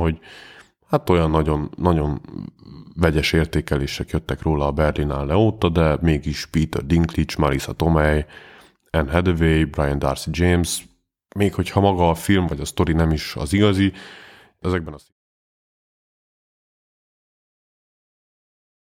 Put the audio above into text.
hogy hát olyan nagyon, nagyon vegyes értékelések jöttek róla a Berlinál leóta, de mégis Peter Dinklage, Marisa Tomei, Anne Hathaway, Brian Darcy James, még hogyha maga a film vagy a sztori nem is az igazi, ezekben a színészekben még nem igazán csalódtam, és összességében azt kell